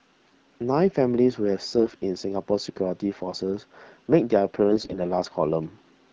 nine families who have served in Singapore's security forces made their appearance in the last column